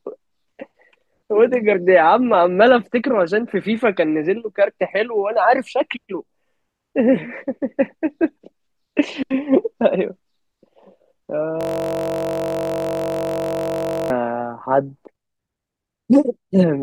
اوديجارد يا عم عمال افتكره عشان في فيفا كان نزل له كارت حلو وانا عارف شكله ايوه آه. انا حد